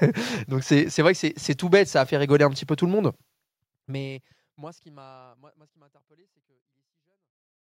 Donc c'est vrai que c'est tout bête, ça a fait rigoler un petit peu tout le monde. Mais moi, ce qui m'a moi, ce qui m'a interpellé, c'est qu'il est si jeune